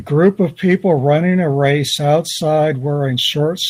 group of people running a race outside wearing shortsleeve